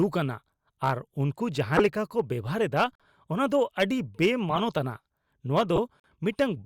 ᱫᱩᱠ ᱟᱱᱟᱜ ᱟᱨ ᱩᱱᱠᱩ ᱡᱟᱦᱟᱸ ᱞᱮᱠᱟ ᱠᱚ ᱵᱮᱣᱦᱟᱨ ᱮᱫᱟ ᱚᱱᱟ ᱫᱚ ᱟᱹᱰᱤ ᱵᱮᱼᱢᱟᱱᱚᱛ ᱟᱱᱟᱜ ᱾ ᱱᱚᱶᱟ ᱫᱚ ᱢᱤᱫᱴᱟᱝ